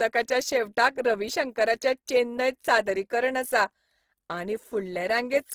सप्तकाच्या शेवटाक रवी शंकराचें चेन्नयंत सादरीकरण आसा आनी फुडले रांगेंत